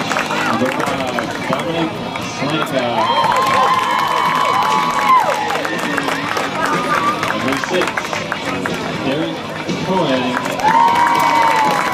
Number five, Dominic Slanka.